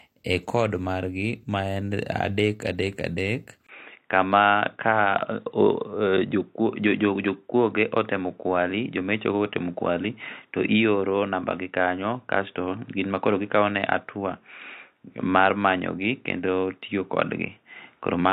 e cord margi ma en adek, adek, adek kama ka jokuoge otemo kwali, jomechogo otemo kwali to ioro number gi kanyo kasto gin ma koro gikawone atuwa mar manyogi kendo tiyo kodgi koro